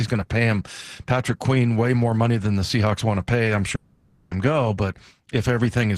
going to pay him Patrick Queen way more money than the Seahawks want to pay, I'm sure him go. But if everything is